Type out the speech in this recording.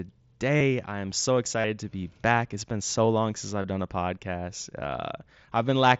Today, I am so excited to be back. It's been so long since I've done a podcast. Uh, I've been lacking